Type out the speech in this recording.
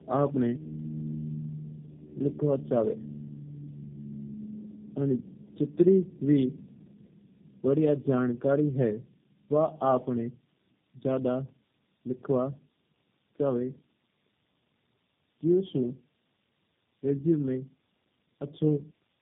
आप ना लिखणी चावा। आन्न जित्री भी बड़िया जानकारी हैवा आपणा ज्यादा लिखबू चावा जिस्सु आपरे रेज़्यूमे मैं चोखो